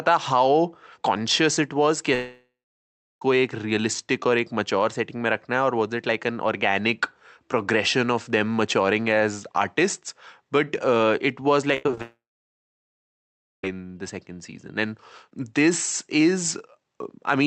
पता how conscious it was कि इसको एक रियलिस्टिक और एक मच्योर सेटिंग में रखना है और was it like an organic progression of them maturing as artists but uh, it was like a in the second season and this is i